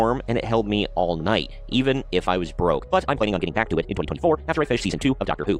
and it held me all night, even if I was broke. But I'm planning on getting back to it in 2024 after I finish season 2 of Doctor Who,